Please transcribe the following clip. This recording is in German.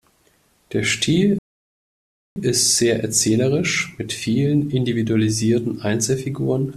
Der Stil ist sehr erzählerisch, mit vielen individualisierten Einzelfiguren,